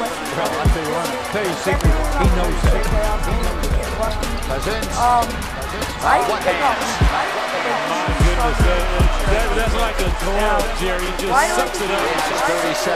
Nothing I can do. Well, i tell you what, Tell you secret. He knows that. Cousins. Um, I what hands? My goodness, that, that's like a 12, Jerry. Just sucks it